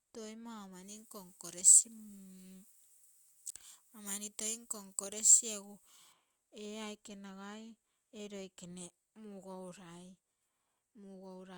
toi mau mani nko nko resi, ama mani toi nko nko resi egu ee aike nagai ee loikene mugourai, mugourai